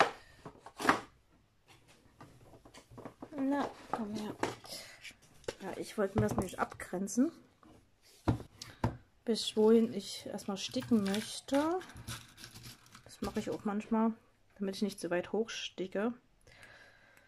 Na, komm her. Ja, ich wollte mir das nämlich abgrenzen. Bis wohin ich erstmal sticken möchte. Das mache ich auch manchmal damit ich nicht zu weit hochsticke.